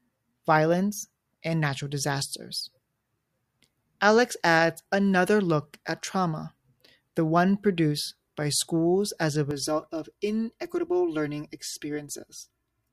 violence and natural disasters. Alex adds another look at trauma, the one produced by schools as a result of inequitable learning experiences.